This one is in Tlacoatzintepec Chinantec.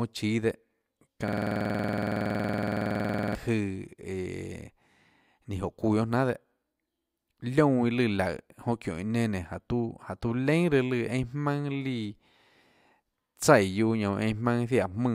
chíâ dehâ çáhã jøã eee ninã jóhå çuuã guohà jnanà dehâ liónã iã lùã laùhå jonã çióhå iã nenã nénå jáhå tuã tuã leínà reã lùã einã jmaønâ líã tsaiè guiuã ñanã oå einã jmaønâ jiaè